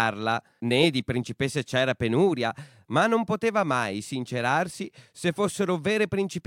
trovarla, né di principesse c'era penuria, ma non poteva mai sincerarsi se fossero vere